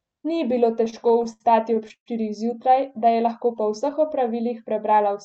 Ni ji bilo težko vstati ob štirih zjutraj, da je lahko po vseh opravilih prebrala